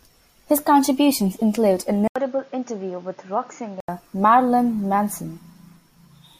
His contributions include a notable interview with rock singer Marilyn Manson.